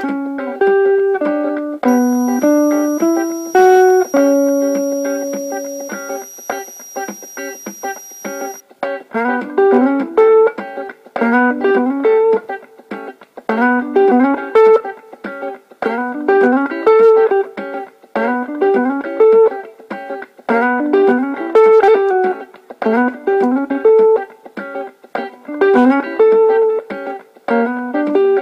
Thank you.